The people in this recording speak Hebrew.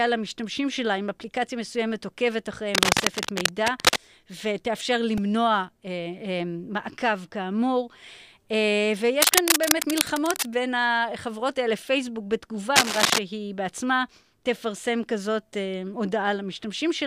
למשתמשים שלה אם אפליקציה מסוימת עוקבת אחריהם ואוספת מידע, ותאפשר למנוע אה, אה, מעקב כאמור. Uh, ויש כאן באמת מלחמות בין החברות האלה. פייסבוק בתגובה אמרה שהיא בעצמה תפרסם כזאת uh, הודעה למשתמשים שלה,